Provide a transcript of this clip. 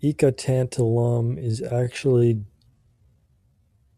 Eka-tantalum is actually